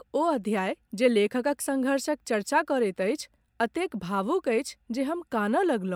ओ अध्याय जे लेखकक संघर्षक चर्चा करैत अछि, एतेक भावुक अछि जे हम कानय लगलहुँ।